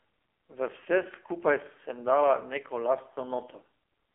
V vse skupaj sem dala neko lastno noto.